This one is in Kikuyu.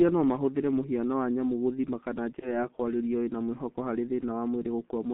nomahũthĩre mũhiano wa nyamũ gũthima kana njĩra ya kwarĩrio ĩna mwĩhoko harĩ thĩna wa mwĩrĩ gũkua